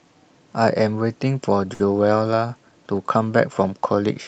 I Am waiting For Joella to Come Back from College